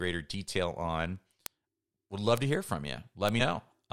greater detail on would love to hear from you. Let me know.